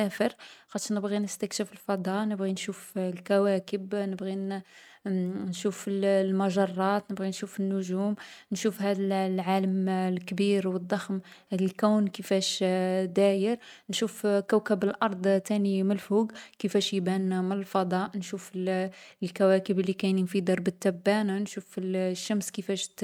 نسافر، خاطش نبغي نستكشف الفضاء، نبغي نشوف الكواكب، نبغي نـ نشوف الـ المجرات، نبغي نشوف النجوم نشوف هاذ الـ العالم الـ الكبير و الضخم. هاذ الكون كيفاش داير. نشوف كوكب الأرض تاني مالفوق كيفاش يبان من الفضاء. نشوف الـ الكواكب لي كاينين في درب التبانة. نشوف الـ الشمس كيفاش تـ